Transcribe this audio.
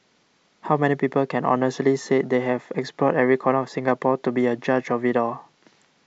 how many people can honestly say they have explored every corner of Singapore to be a judge of it all